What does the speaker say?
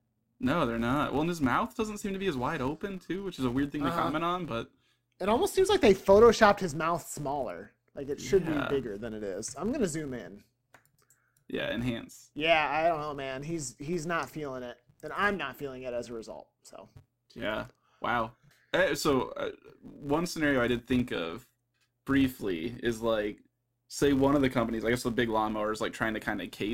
No, they're not. Well, and his mouth doesn't seem to be as wide open too, which is a weird thing to uh-huh. comment on. But it almost seems like they photoshopped his mouth smaller. Like it should yeah. be bigger than it is. I'm gonna zoom in. Yeah, enhance. Yeah, I don't know, man. He's he's not feeling it, and I'm not feeling it as a result. So. Yeah. Wow. Eh, so uh, one scenario I did think of briefly is like say one of the companies, I guess the big lawnmower is like trying to kind of case